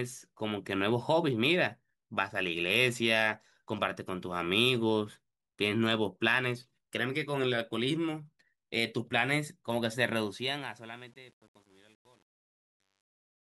como que nuevos hobbies. Mira, vas a la iglesia, comparte con tus amigos, tienes nuevos planes. Créeme que con el alcoholismo, eh, tus planes como que se reducían a solamente pues, consumir alcohol. Y ahora